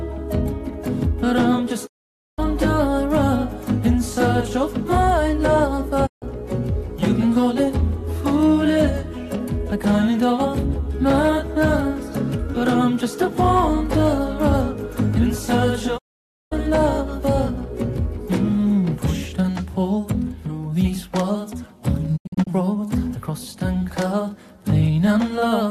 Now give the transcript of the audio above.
But I'm just wanderer much of my lover. You can call it foolish, a kind of madness. But I'm just a wanderer in search of lover. Mm, pushed and pulled through these walls, winding roads across and cloud, pain and love,